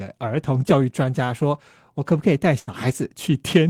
个儿童教育专家说。我可不可以带小孩子去天